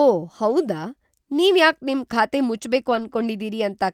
ಓಹ್ ಹೌದಾ! ನೀವ್ಯಾಕ್‌ ನಿಮ್‌ ಖಾತೆ ಮುಚ್ಬೇಕು ಅನ್ಕೊಂಡಿದೀರಿ ಅಂತ